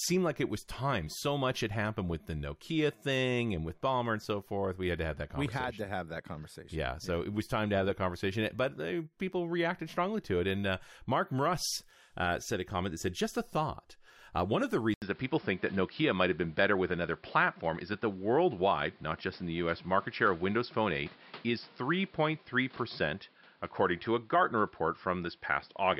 seemed like it was time. So much had happened with the Nokia thing and with Ballmer and so forth. We had to have that conversation. We had to have that conversation. Yeah. So yeah. it was time to have that conversation. But uh, people reacted strongly to it. And uh, Mark Mruss uh, said a comment that said, just a thought. Uh, one of the reasons that people think that Nokia might have been better with another platform is that the worldwide, not just in the US, market share of Windows Phone 8 is 3.3%, according to a Gartner report from this past